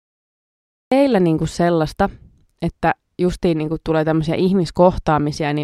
teillä niin kuin sellaista, että justiin kuin niinku tulee tämmöisiä ihmiskohtaamisia, niin